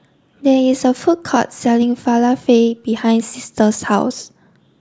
there is a food court selling Falafel behind Sister's house